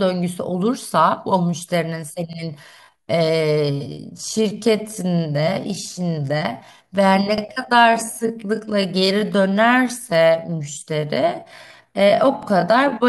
döngüsü olursa o müşterinin senin e, şirketinde, işinde ve ne kadar sıklıkla geri dönerse müşteri e, o kadar